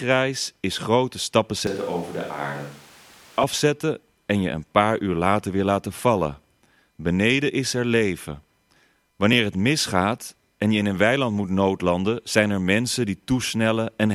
vliegreis is grote stappen zetten over de aarde. Afzetten en je een paar uur later weer laten vallen. Beneden is er leven. Wanneer het misgaat en je in een weiland moet noodlanden, zijn er mensen die toesnellen en